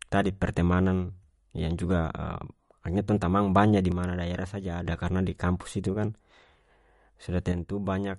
tadi pertemanan yang juga tong tamang banya di mana daerah saja ada karena di kampus itu kan sudah tentu banyak